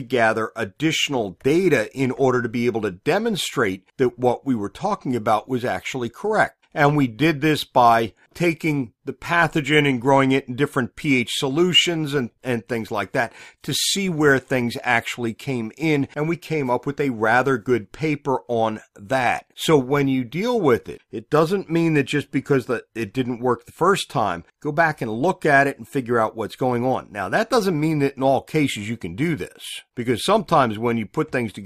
gather additional data in order to be able to demonstrate that what we were talking about was actually correct. And we did this by taking the pathogen and growing it in different pH solutions and, and things like that to see where things actually came in. And we came up with a rather good paper on that. So when you deal with it, it doesn't mean that just because the, it didn't work the first time, go back and look at it and figure out what's going on. Now, that doesn't mean that in all cases you can do this because sometimes when you put things